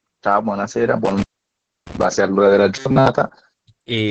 Ciao, buonasera, base all'ora della giornata.